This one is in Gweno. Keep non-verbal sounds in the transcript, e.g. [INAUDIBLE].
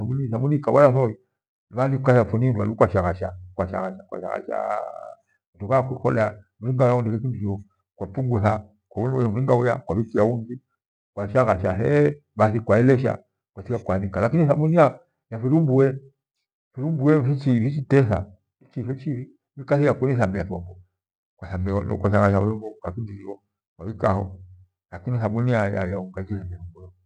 thabuni ikabhafuthora kwashaghasha kwashashagha aa kole minga wia uendekindirio kwaputha kwabhikia mringa ungi kwa shaghasha he bhathi kwaeleesha bathikwaelehsa mwisho kwaanika. Lakni thabuni ya firumbue firumbue ishitatha kathi yakwe niithambia fyombo kwathambia fyombo kwabhika ho lakini thabuni ya [HESITATION] unga ichithambia fyombo yo.